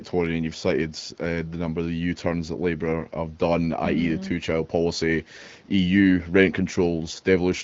Tory, and you've cited uh, the number of the U turns that Labour have done, mm. i.e., the mm. two child policy, EU rent controls, devolution